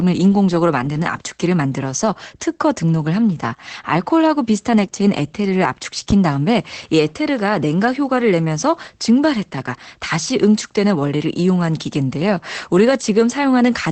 인공적으로 만드는 압축기를 만들어서 특허 등록을 합니다. 알코올하고 비슷한 액체인 에테르를 압축시킨 다음에 이 에테르가 냉각 효과를 내면서 증발했다가 다시 응축되는 원리를 이용한 기계인데요. 우리가 지금 사용하는